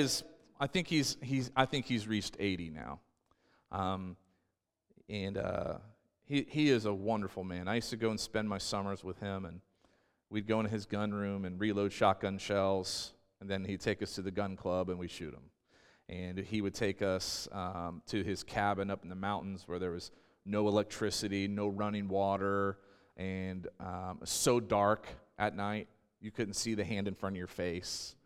is, I think he's, he's, I think he's reached 80 now. Um, and uh, he, he is a wonderful man. I used to go and spend my summers with him, and we'd go into his gun room and reload shotgun shells, and then he'd take us to the gun club and we shoot them and he would take us um, to his cabin up in the mountains where there was no electricity, no running water, and um, so dark at night you couldn't see the hand in front of your face,